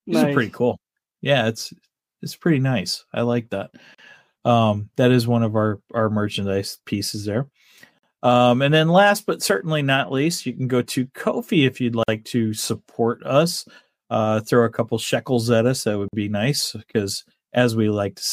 These nice. are pretty cool yeah, it's it's pretty nice. I like that. Um, that is one of our our merchandise pieces there. Um, and then last but certainly not least, you can go to Ko-fi if you'd like to support us. Uh, throw a couple shekels at us. That would be nice because, as we like to